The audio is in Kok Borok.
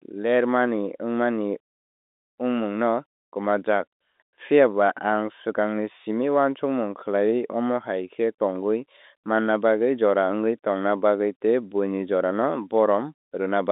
larmani wngmani wngmung no kwmajak. Phiyaba ang swkangni simi wansukmung khlaiwi omo hai khe tongwi manna bagwi jora wngwi tongna bagwi tei buini jora no borom rwna